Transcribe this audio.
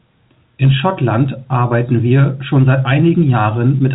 In Schottland arbeiten wir schon seit einigen Jahren mit